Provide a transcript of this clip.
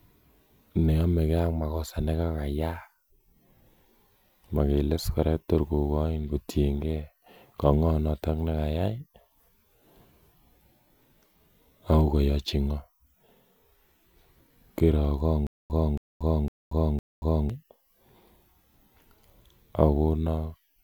neomegen ak magosa negogayaak, magele iskora tor kogoin kotiengen ka ng'o noton negogayai ako koyochi ng'o kerokgong' ak kogonok